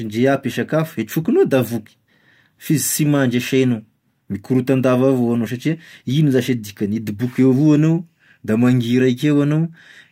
ndre ampy e sakafo, i trokignao da voky f'izy sy mandry e saignao, mikorontandava avao anao, satria ino zash e dikany, midoboka avao anao, da mangia raiky eo anao